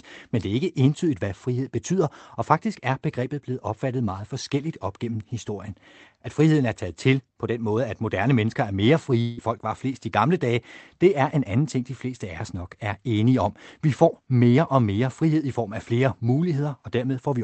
men det er ikke entydigt, hvad frihed betyder, og faktisk er begrebet blevet opfattet meget forskelligt op gennem historien. At friheden er taget til på den måde, at moderne mennesker er mere frie, folk var flest i gamle dage, det er en anden ting, de fleste af os nok er enige om. Vi får mere og mere frihed i form af flere muligheder, og dermed får vi